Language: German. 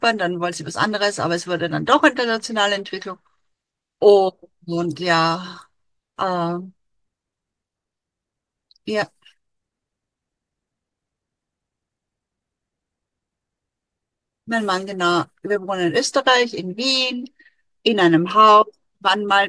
dann wollte sie was anderes, aber es wurde dann doch internationale Entwicklung. Und, und ja, äh, ja, mein Mann, genau. Wir wohnen in Österreich, in Wien, in einem Haus. Waren mal